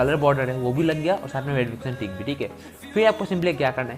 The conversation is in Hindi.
कलर बॉर्डर है वो भी लग गया और साथ में वेरिफिकेशन टिक भी ठीक है फिर आपको सिंपली क्या करना